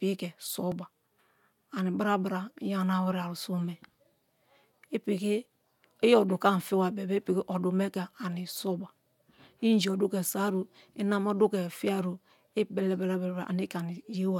piki ke soba ani bra bra yanawere arusume i piki i odu ke ani fiba bebe-e i piki odume ke ani soba i inji odu ke swaro i nama odu ke fiero i belebra-belebra ane i ke ani ye